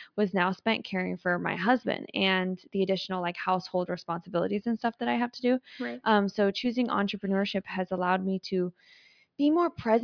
was now spent caring for my husband and the additional like household responsibilities and stuff that I have to do. Right. Um, so choosing entrepreneurship has allowed me to be more present